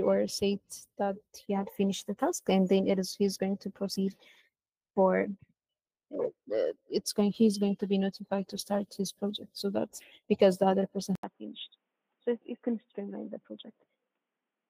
or said that he had finished the task and then it is he's going to proceed for uh, it's going he's going to be notified to start his project so that's because the other person had finished so it, it can streamline the project